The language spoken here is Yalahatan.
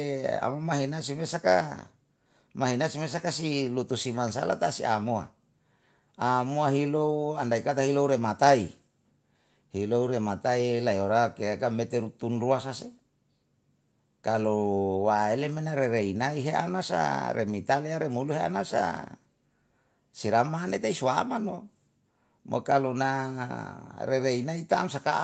amumma he hina sei me saka? Mahinae samua si saka si lutu si mansalata si a mo. A mua hilou andai kata hilou riya matai. Hilou riya matai lae raeke keya metem utun rua sa seng, kalu waelen me na rerei inae he ana sa ren ni taneya ren monuhana sa. Selama ne tei sua aman mo kalu na rerei nai ta am saka